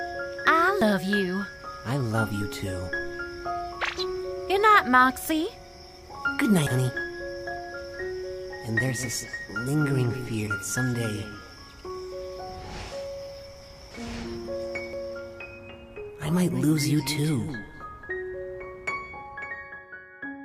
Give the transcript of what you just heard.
I love you. I love you too. Good night, Moxxie. Good honey. And there's this lingering fear someday... I might lose you too.